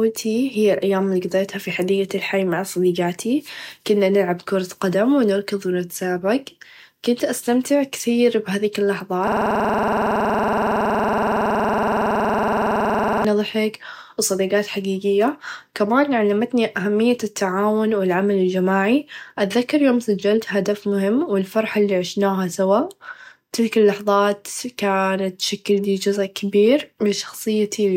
طفولتي هى ايام الي قديتها في حديقه الحي مع صديقاتي كنا نلعب كره قدم و نركد و نتسابق كنت استمتع كثير بهذيك اللحظات ظحك و صديقات حقيقيه كمان علمتني اهميه التعاون و العمل الچماعي اتذكر يوم سچلت هدف مهم و الفرحه الي عشناها سوا تلك اللحظات كانت شكل چزء كبير من شخصيتي